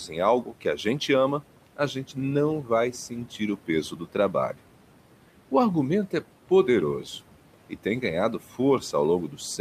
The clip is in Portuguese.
em algo que a gente ama, a gente não vai sentir o peso do trabalho. O argumento é poderoso e tem ganhado força ao longo dos